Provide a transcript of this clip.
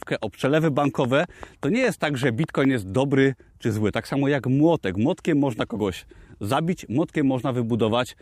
o przelewy bankowe, to nie jest tak, że bitcoin jest dobry czy zły. Tak samo jak młotek. Młotkiem można kogoś zabić, młotkiem można wybudować